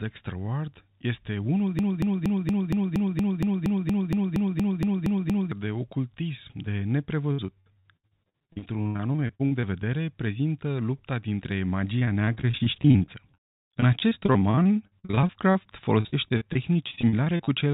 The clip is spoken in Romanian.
Dexter Ward este unul de ocultism, de neprevăzut. Dintr-un anume punct de vedere, prezintă lupta dintre magia neagră și știință. În acest roman, Lovecraft folosește tehnici similare cu cele